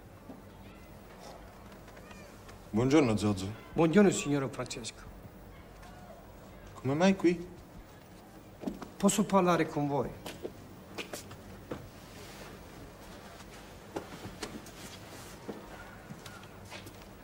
Buongiorno Zozzo. Buongiorno signor Francesco. Come mai qui? Posso parlare con voi?